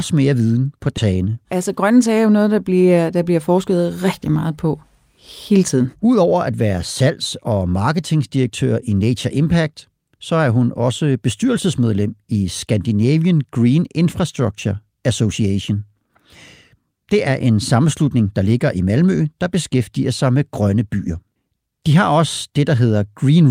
også mere viden på tagene. Altså grønne tage er jo noget, der bliver, der bliver forsket rigtig meget på hele tiden. Udover at være salgs- og marketingdirektør i Nature Impact, så er hun også bestyrelsesmedlem i Scandinavian Green Infrastructure Association. Det er en sammenslutning, der ligger i Malmø, der beskæftiger sig med grønne byer. De har også det, der hedder Green